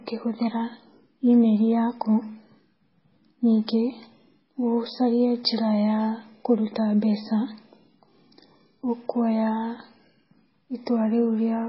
ũkĩhũthĩra e-mail yaku. Ningĩ ũcarie njĩra ya kũruta mbeca ũkuoya itua rĩu rĩa